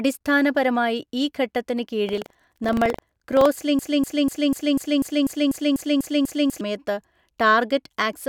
അടിസ്ഥാനപരമായിഈ ഘട്ടത്തിന് കീഴിൽ നമ്മള്‍ ക്രോസ്ലിങ്കിങ് സമയത്ത് ടാർഗറ്റ് ആക്സസ്